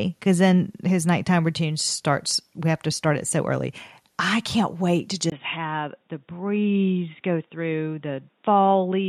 because then his nighttime routine starts we have to start it so early i can't wait to just have the breeze go through the fall